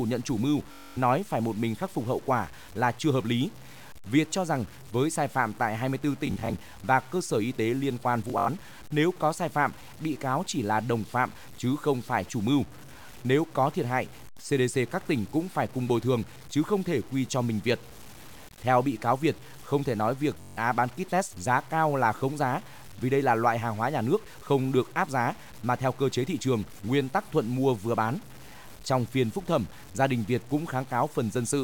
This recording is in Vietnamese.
nhận chủ mưu, nói phải một mình khắc phục hậu quả là chưa hợp lý. Việt cho rằng với sai phạm tại 24 tỉnh thành và cơ sở y tế liên quan vụ án, nếu có sai phạm, bị cáo chỉ là đồng phạm chứ không phải chủ mưu. Nếu có thiệt hại, CDC các tỉnh cũng phải cùng bồi thường chứ không thể quy cho mình Việt. Theo bị cáo Việt, không thể nói việc Á bán kit test giá cao là khống giá vì đây là loại hàng hóa nhà nước không được áp giá mà theo cơ chế thị trường, nguyên tắc thuận mua vừa bán. Trong phiên phúc thẩm, gia đình Việt cũng kháng cáo phần dân sự,